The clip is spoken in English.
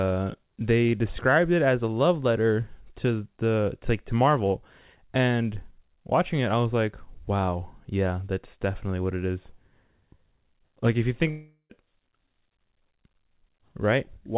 uh, they described it as a love letter to the to, like to Marvel, and watching it, I was like, wow, yeah, that's definitely what it is. Like if you think it, right?